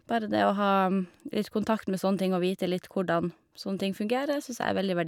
Bare det å ha litt kontakt med sånne ting og vite hvordan sånne ting fungerer, syns jeg er veldig